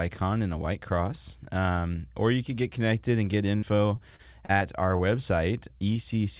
icon and a white cross. Um, or you could get connected and get info at our website